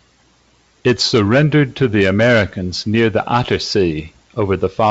It surrendered to the Americans near the Attersee over the